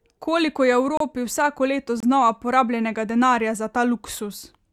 Koliko je v Evropi vsako leto znova porabljenega denarja za ta luksuz!